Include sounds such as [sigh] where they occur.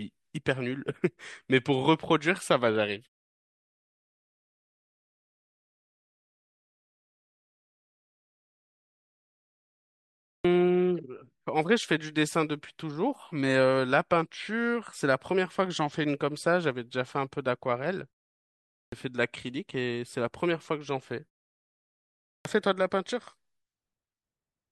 hyper nul. [laughs] Mais pour reproduire, ça va, j'arrive. Hum, en vrai, je fais du dessin depuis toujours, mais euh, la peinture, c'est la première fois que j'en fais une comme ça. J'avais déjà fait un peu d'aquarelle, fait de l'acrylique et c'est la première fois que j'en fais. fait, toi, de la peinture?